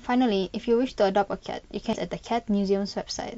finally if you wish to adopt A cat you can at the cat museum's website